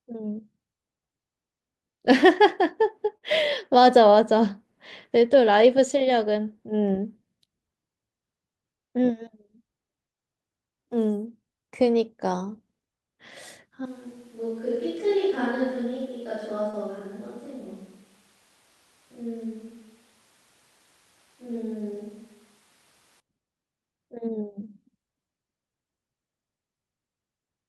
음. 맞아, 맞아. 근데 또 라이브 실력은, 음, 음, 음. 그니까. 아, 뭐 그 피크닉 가는 분위기가 좋아서 가는 거지, 뭐. 음, 음, 음,